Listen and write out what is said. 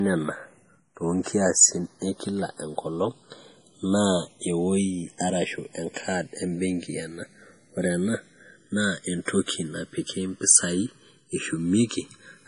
ena too nkiasin e kila enkolong' na ewui arashu enkaad ebenki ena. ore ena naa entoki napiki impisai eshumieki